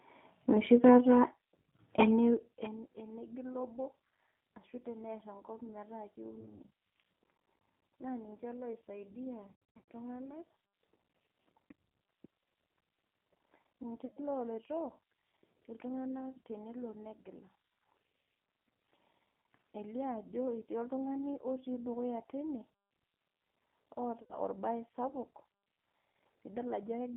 enoshi kata ene enegila obo ashu tenerr enkop metaa kiumie naa ninche loisaidia iltung'anak ninche loretoo iltung'anak tenelo negila elio ajo etii oltung'ani otii dukuya teine oota orbaye sapuk nidol ajo